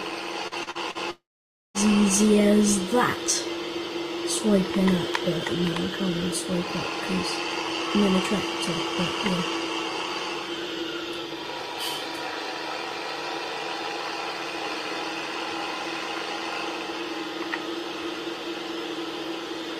as easy as that. Swiping up, but you know, I can't swipe up because I'm in a tractor, but yeah.